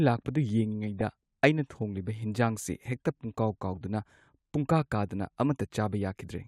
ꯂꯥꯛꯄꯗꯨ ꯌꯦꯡꯂꯤꯉꯩꯗ ꯑꯩꯅ ꯊꯣꯡꯂꯤꯕ ꯍꯦꯟꯖꯥꯡꯁꯤ ꯍꯦꯛꯇ ꯄꯨꯝꯀꯥꯎ ꯀꯥꯎꯗꯅ ꯄꯨꯝꯀꯥ ꯀꯥꯗꯅ ꯑꯃꯠꯇ ꯆꯥꯕ ꯌꯥꯈꯤꯗ꯭ꯔꯦ꯫